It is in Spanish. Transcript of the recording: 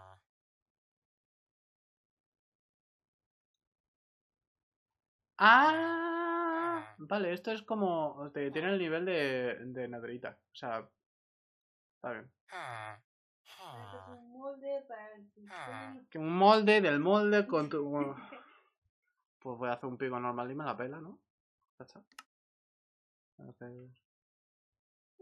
Ah, ah, vale, esto es como. tiene el nivel de, de O sea, está bien. Ah, ah. un molde que un molde del molde con tu. pues voy a hacer un pico normal y me la pela, ¿no? ¿Cacha? ¿Cómo